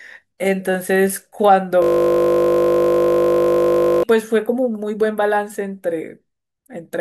Entonces, cuando pues fue como un muy buen balance entre, entre